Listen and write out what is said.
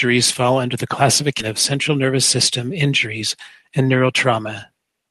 injuries fall under the classification of central nervous system injuries and neurotrauma.